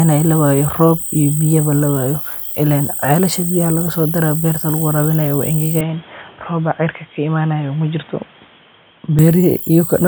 bixini lawayo, roob iyo biyaba lawayo, ilen celasha biya lagasodaro berta laguwarawinayo way ingagayan, roob aa cirka kaimanaya majirto, beri ayuga